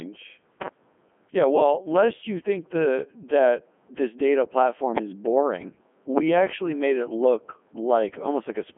change. Yeah, well, lest you think the that this data platform is boring, we actually made it look like almost like a